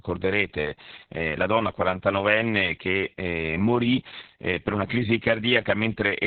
ricorderete, eh, la donna 49enne che eh, morì eh, per una crisi cardiaca mentre